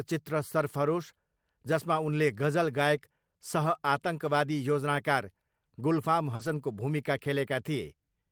चलचित्र सरफरोस, जसमा उनले गजल गायक सह आतङ्कवादी योजनाकार गुलफाम हसनको भूमिका खेलेका थिए,